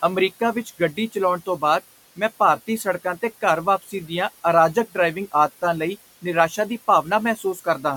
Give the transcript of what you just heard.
America ਵਿੱਚ ਗੱਡੀ ਚਲਾਉਣ ਤੋਂ ਬਾਅਦ, ਮੈਂ ਭਾਰਤੀ ਸੜਕਾਂ 'ਤੇ ਘਰ ਵਾਪਸੀ ਦੀਆਂ ਅਰਾਜਕ ਡ੍ਰਾਈਵਿੰਗ ਆਦਤਾਂ ਲਈ ਨਿਰਾਸ਼ਾ ਦੀ ਭਾਵਨਾ ਮਹਿਸੂਸ ਕਰਦਾ